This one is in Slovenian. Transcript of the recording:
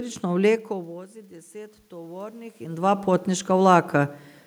vleko vozi deset tovornih in dva potniška vlaka.